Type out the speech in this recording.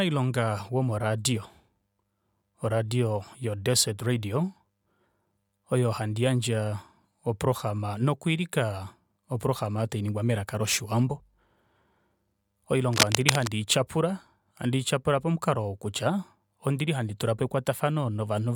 omunailonga womo radio, oradio yo desert radio oyo handi yandje oprograma noku wilika oprograma aayo tainingwa melaka loshiwambo. Oilonga ondili handi ityapula handi ityapula momukalo wokutya ondili handi tulapo ekwatafano novanhu